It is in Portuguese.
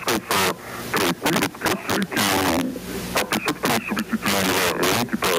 descansar tranquilo, porque eu sei que o, a pessoa que está me substituindo lá é um que está